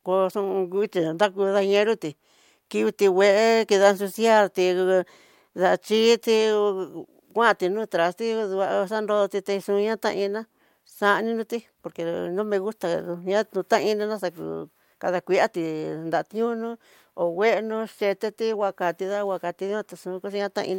Koxon nruxhi dakonañeroti kti kuee kida suciarti daxhiti ku kuanti no traste duá xanroti texoña tá iná, xaninroti por que no me gusta tatu xainanó xaku kadakuaté, nrañuunó ho ngueno xhetetí nguakati danguaa nguakati xunkaxa kaininó.